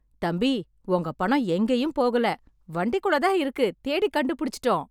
தம்பி, உங்க பணம் எங்கேயும் போகல , வண்டிக்குள்ள தான் இருக்கு, தேடி கண்டுபுடிச்சுட்டோம்!